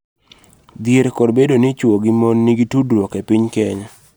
Dhier kod bedo ni chwo gi mon nigi tudruok e piny Kenya.